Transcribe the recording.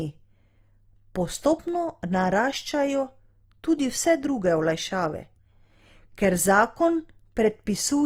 postopno naraščajo tudi vse druge olajšave, ker zakon predpisuje